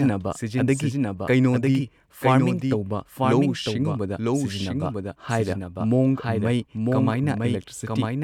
ꯁꯤꯖꯤꯟ ꯁꯤꯖꯤꯟꯅꯕ ꯑꯗꯒꯤ ꯀꯩꯅꯣꯗꯤ ꯐꯥꯔꯃꯤꯡ ꯇꯧꯕ ꯂꯧꯎ ꯁꯤꯡꯎꯕꯗ ꯁꯤꯖꯤꯟꯅꯕ ꯍꯥꯏꯔ ꯃꯑꯣꯡ ꯃꯩ ꯀꯃꯥꯏꯅ